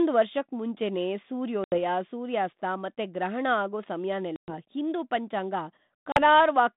ಒಂದ್ವರ್ಷಕ್ ಮುಂಚೆನೇ ಸೂರ್ಯೋದಯ, ಸೂರ್ಯಾಸ್ತ ಮತ್ತೆ ಗ್ರಹಣ ಆಗೋ ಸಮಯನೆಲ್ಲ ಹಿಂದೂ ಪಂಚಾಂಗ ಕರಾರ್‌ವಾಕ್ಕಾಗ್